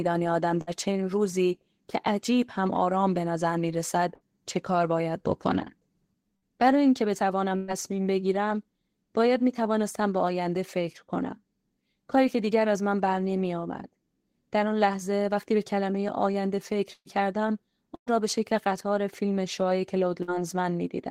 نمیدانی آدم در چنین روزی که عجیب هم آرام به نظر می رسد چه کار باید بکنند. برای اینکه بتوانم تصمیم بگیرم، باید می توانستم به آینده فکر کنم. کاری که دیگر از من بر نمی آمد. در آن لحظه وقتی به کلمه آینده فکر می کردم آن را به شکل قطار فیلم شای کلود لانزمن می دیدم.